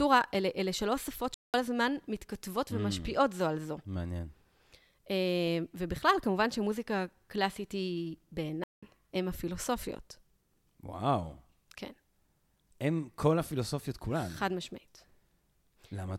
אלה, אלה שלוש שפות הזמן מתכתבות mm. ומשפיעות זו על זו. מעניין. אה, ובכלל, כמובן שמוזיקה קלאסית היא, בעיניי, הם הפילוסופיות. וואו. כן. הם כל הפילוסופיות כולן. חד משמעית. למה את